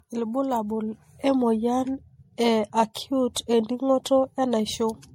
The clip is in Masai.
ilbulabul emoyian e Acute eningoto enaisho?